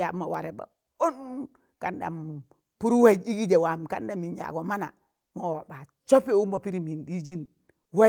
ya mọ mọ ware ɓa on kanɗam pụrụ waịz ịgịzẹ wam kandam yịn yaagọ mana mọ wa ba sọpị pịdịm yịn ɗịzịn